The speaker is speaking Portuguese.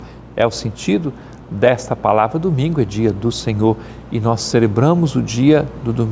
é o sentido desta palavra domingo, é dia do Senhor e nós celebramos o dia do